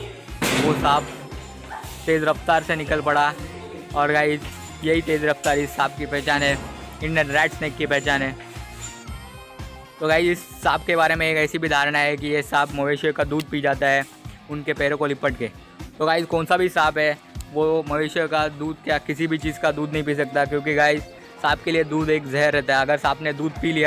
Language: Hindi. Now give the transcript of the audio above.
वो सांप तेज़ रफ्तार से निकल पड़ा और गाइस यही तेज़ रफ्तार इस सांप की पहचान है इंडियन रेड स्नैक की पहचान है तो गाइस इस सांप के बारे में एक ऐसी भी धारणा है कि ये सांप मवेशियों का दूध पी जाता है उनके पैरों को लिपट के तो गाइस कौन सा भी सांप है वो मवेशियों का दूध क्या किसी भी चीज़ का दूध नहीं पी सकता क्योंकि गाय सांप के लिए दूध एक जहर रहता है अगर सांप ने दूध पी लिया